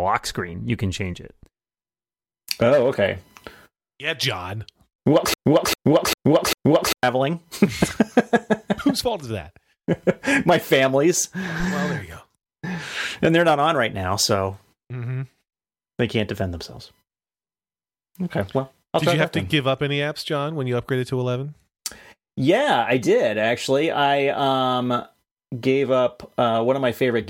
lock screen. You can change it. Oh, okay. Yeah, John. Well, traveling? Whose fault is that? My family's. Well, there you go. And they're not on right now, so mm-hmm. they can't defend themselves. Okay, well, I'll did you have to give up any apps, John, when you upgraded to 11? Yeah, I did actually. I um, gave up uh, one of my favorite